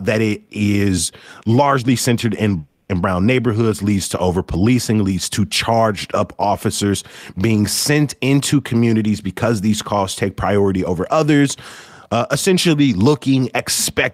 that it is largely centered in and brown neighborhoods, leads to over policing, leads to charged up officers being sent into communities because these calls take priority over others. Uh, essentially looking, expecting